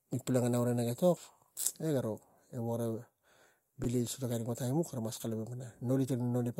palangan nau naga etok e garo mana vili kara vil aro noli